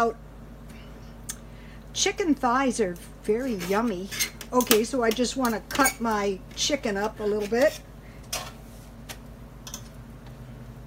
chicken thighs are very yummy. Okay, so I just want to cut my chicken up a little bit.